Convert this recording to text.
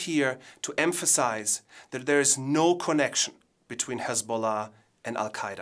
here to emphasize that there is no connection between Hezbollah and Al Qaeda.